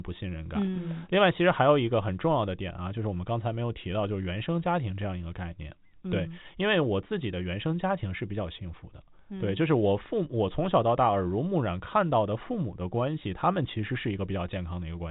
不信任感。嗯。另外，其实还有一个很重要的点啊，就是我们刚才没有提到，就是原生家庭这样一个概念。对，因为我自己的原生家庭是比较幸福的，对，就是我父，我从小到大耳濡目染看到的父母的关系，他们其实是一个比较健康的一个关